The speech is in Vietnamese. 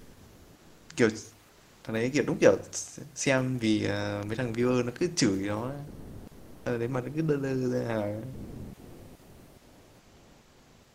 kiểu thằng đấy kiểu đúng kiểu xem vì à, mấy thằng viewer nó cứ chửi nó thằng đấy mà nó cứ đơ đơ ra hài